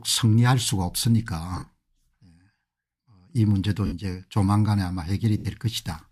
승리할 수가 없으니까 예, 이 문제도 이제 조만간에 아마 해결이 될 것이다